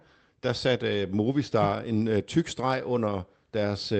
der satte øh, Movistar en øh, tyk streg under deres